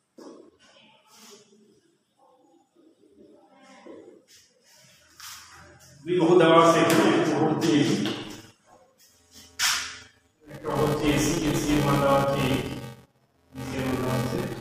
বিবাহ দেওয়া আছে একটা হচ্ছে একটা হচ্ছে এসি এসি এর মান দেওয়া আছে এ বিসি এর মান দেওয়া আছে